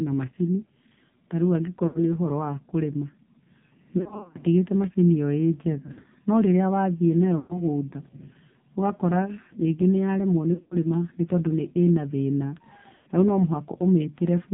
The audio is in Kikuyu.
na macini, tarĩu angĩkorwo nĩ ũhoro wa kũrĩma, no watigĩte macini ĩyo ĩnjega no rĩrĩa wathie nayo mũgũnda ũgakora rĩngĩ nĩyaremwo nĩ kurĩma, nĩ tondũ ĩna thĩna na no mũhaka ũmĩtĩre